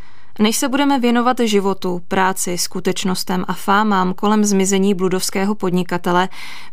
Než se budeme věnovat životu, práci, skutečnostem a fámám kolem zmizení bludovského podnikatele,